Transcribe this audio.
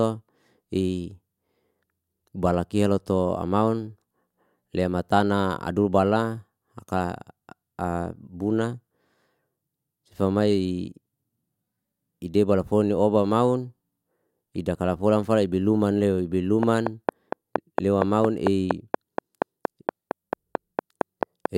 ei bala keluto amaun le matana adubala ka'a buna somai idebalafoli oba maun, idekalafolan falai ibeluman le ibeluman lewa maun, ei- ei